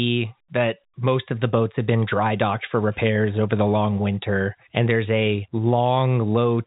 that most of the boats have been dry docked for repairs over the long winter, and there's a long, low